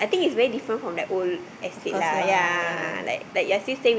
I think its very different from the old estate lah ya like that I still stay